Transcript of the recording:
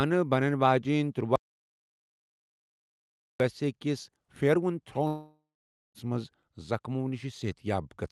بنَن واجٮ۪ن تٔرۄہُ S A کِس پھیروُن تُھروُن منٛز، زخمو نِش صحت یاب